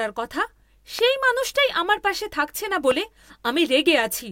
কথা সেই মানুষটাই আমার পাশে থাকছে না বলে আমি রেগে আছি।